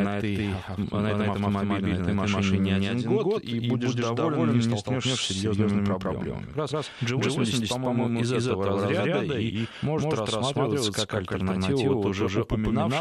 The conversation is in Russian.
на, этой, на этом автомобиле, на этой машине не один год и будешь доволен, не столкнешься с серьезными проблемами. Как раз G80, по-моему, из этого разряда и может рассматриваться как альтернатива вот уже упоминавшейся